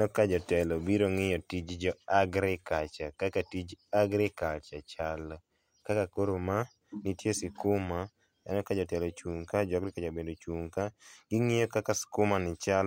ka jatelo biro ng’iyo tij jo agriculture kaka tij agriculture chalo. Kaka koro ma nitie sikuma, aneno ka jatelo ochung ka ja agriculture bende ochung ka gingiyo kaka sikuma ni chalo